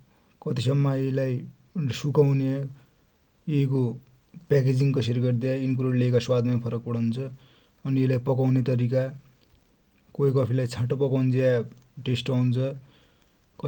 कति सम्म सुकौने यैलाइ, यै को प्याकेजिङ कसरि गर्ने भन्ने कुरा ले यै का स्वाद मा फरक परन्छ। अनि यैलाइ पकौने तरिका कोइ कफि लाइ छाटो पकौञ्या टेस्ट औन्छ​,